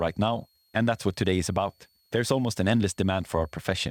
right now, and that's what today is about. There's almost an endless demand for our profession.